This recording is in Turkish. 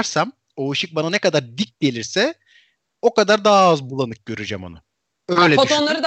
yaparsam o ışık bana ne kadar dik gelirse o kadar daha az bulanık göreceğim onu. Öyle Fotonları düşün.